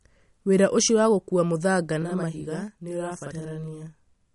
Wĩra ũcio wa gũkuua mũthanga na mahiga nĩ ũrabatarania